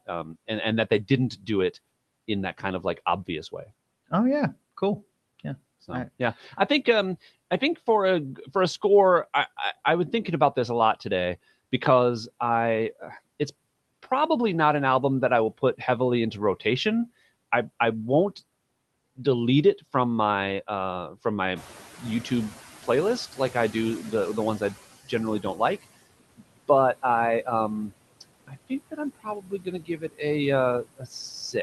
um, and and that they didn't do it in that kind of like obvious way. Oh yeah, cool. So right. yeah, I think um, I think for a for a score, I, I I was thinking about this a lot today because I uh, it's probably not an album that I will put heavily into rotation. I I won't delete it from my uh, from my YouTube playlist like I do the the ones I generally don't like, but I um I think that I'm probably going to give it a uh, a